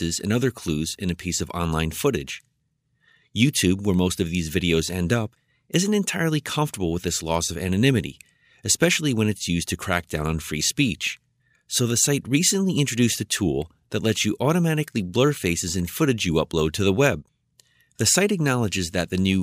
and other clues in a piece of online footage. YouTube, where most of these videos end up, isn't entirely comfortable with this loss of anonymity, especially when it's used to crack down on free speech. So the site recently introduced a tool that lets you automatically blur faces in footage you upload to the web. The site acknowledges that the new